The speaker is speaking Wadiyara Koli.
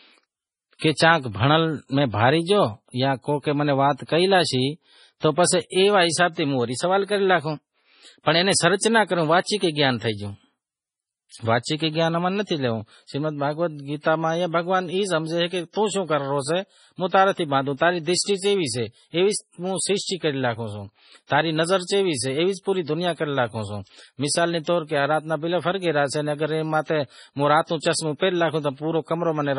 کہ چاں بھنڑل میں بھانڑی گیو یا کو کہے مناں وات کہی لاشے تو ایوا حساب سیں امیں سوال کرے راکھوں پر انیں سرچ نا کروں واچک گیاں تھی گیو، ماں ری نظر جیوی سے ایوے